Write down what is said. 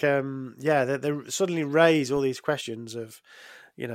um, yeah, they, they suddenly raise all these questions of, you know,